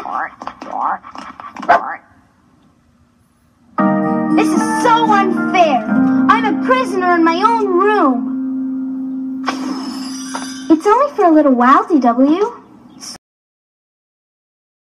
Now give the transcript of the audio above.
back! This is so unfair. I'm a prisoner in my own room. It's only for a little while, DW. It's